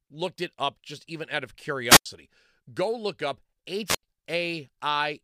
looked it up, just even out of curiosity, go look up H A I